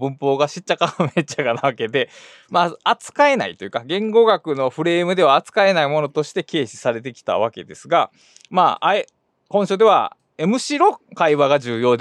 文法がしっちゃかめっちゃかなわけで、まあ、扱えないというか、言語学のフレームでは扱えないものとして軽視されてきたわけですが、まあ、あえ、本書ではえむしろ会話が重要